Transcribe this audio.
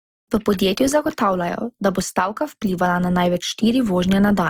V podjetju zagotavljajo, da bo stavka vplivala na največ štiri vožnje na